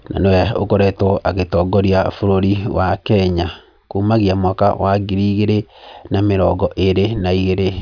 na nĩwe ũkoretwo agĩtongoria bũrũri wa Kenya kumagia mwaka wa ngiri igĩrĩ na mĩrongo ĩrĩ na igĩrĩ